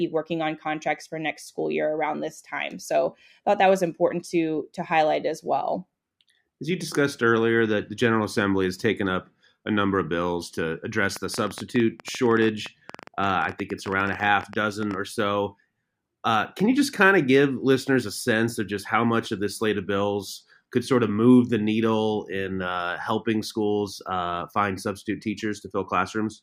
be working on contracts for next school year around this time. So I thought that was important to to highlight as well. As you discussed earlier, that the General Assembly has taken up a number of bills to address the substitute shortage. Uh, I think it's around a half dozen or so. Uh, can you just kind of give listeners a sense of just how much of this slate of bills could sort of move the needle in uh, helping schools uh, find substitute teachers to fill classrooms?